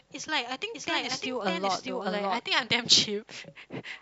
it's like I think ten is still a lot though like I think I'm damn cheap